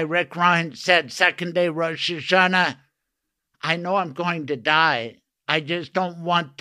Rick Ryan said, second day Rosh Hashanah, I know I'm going to die. I just don't want